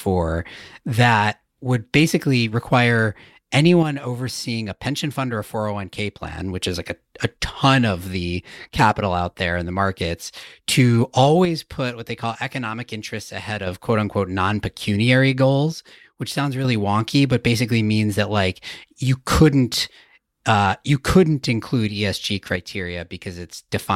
that would basically require anyone overseeing a pension fund or a 401k plan, which is like a, a ton of the capital out there in the markets, to always put what they call economic interests ahead of quote unquote non pecuniary goals, which sounds really wonky, but basically means that like you couldn't. Uh, you couldn't include ESG criteria because it's defined